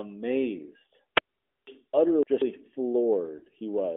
amazed, just utterly floored he was